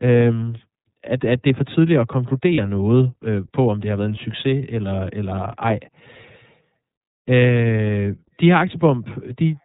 øh, at, at det er for tidligt at konkludere noget øh, på, om det har været en succes eller, eller ej. Øh, de her aktiebomb, de,